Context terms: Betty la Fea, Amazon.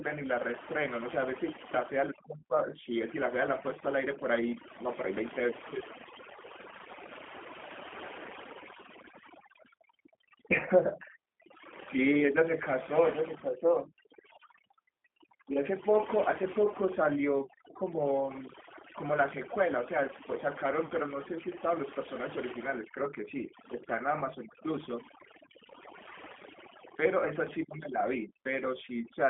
y la reestrenan, o sea, Betty la Fea, la han puesto a- sí, Betty la Fea la han puesto al aire por ahí, no, por ahí veinte veces. Sí, ella se casó, ella se casó. Y hace poco, hace poco salió como, como la secuela, o sea, pues sacaron, pero no sé si estaban los personajes originales, creo que sí, está en Amazon incluso, pero esa sí no me la vi, pero sí, o sea,